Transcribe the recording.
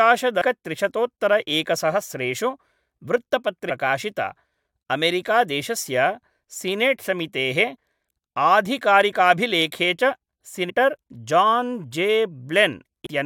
पञ्चाशदधिकत्रिशतोत्तरैकसहस्रेषु वृत्तपत्रेषु प्रकाशिता, अमेरिकादेशस्य सीनेट्समितेः आधिकारिकाभिलेखे च सिनेटर् जान् जे.ब्लेन् इत्यनेन